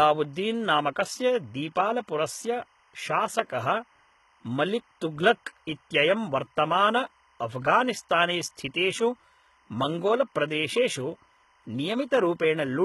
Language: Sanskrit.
अलावुद्दीन् नामकस्य दीपालपुरस्य शासकः मलिक्तुघ्लक् इत्ययं वर्तमानअफ़्घानिस्ताने स्थितेषु मङ्गोलप्रदेशेषु नियमितरूपेण